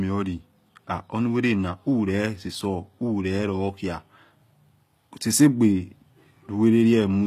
hunu wele na uleseso sor ulirokhia sesegbe ruweleheh